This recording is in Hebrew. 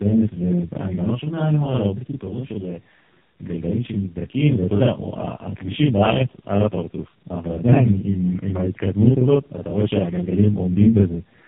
מתקדמת, ואני גם לא שומע היום על הרבה סיפורים של uh, גלגלים שנסדקים, ואתה יודע, הכבישים בארץ על הפרצוף, אבל עדיין עם, עם ההתקדמות הזאת, אתה רואה שהגלגלים עומדים בזה.